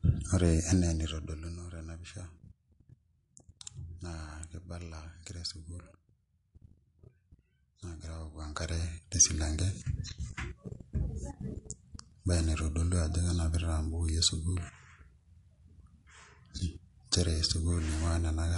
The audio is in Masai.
Ore enaa enitodoluno tena pisha naa kibala nkera esukuul naagira aoku enkare tesilanke embaye naitodolu ajo kenapita mbukuui esukuul nchere sukuul ing'uaa nena